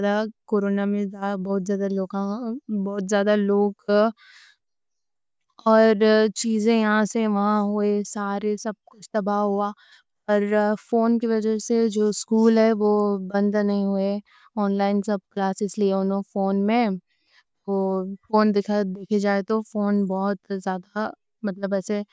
زیادہ کورونا۔ میں بہت زیادہ لوگاں انتقال ہوئے، اور چیزیں یہاں سے وہاں ہوئے۔ سارے سب کچھ تباہ ہوا، پر فون کے وجہ سے جو سکول ہے وہ۔ بندہ نہیں ہوئے، آن لائن سب کلاس اس لئے انہوں فون میں فون دکھا دکھے۔ دیکھے جائے تو فون بہت زیادہ، مطلب ایسے